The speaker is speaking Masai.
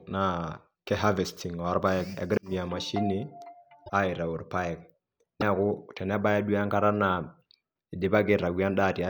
harvesting]CS oo irpaek egirae aitumia emashini aitayu irpaek neeku tenebaki duoo enkata naa idipaki aitayu endaa